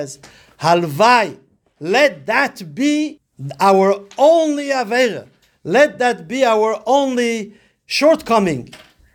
Halvai, let that be our only Avera, let that be our only shortcoming